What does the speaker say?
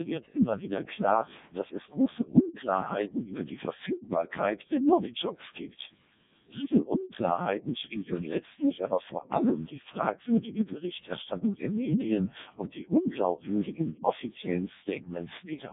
wird immer wieder klar, dass es große Unklarheiten über die Verfügbarkeit der Novichoks gibt. Diese Unklarheiten spiegeln letztlich aber vor allem die fragwürdige Berichterstattung der Medien und die unglaubwürdigen offiziellen Statements wider.